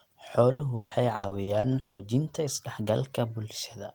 Xooluhu waxay caawiyaan xoojinta is-dhexgalka bulshada.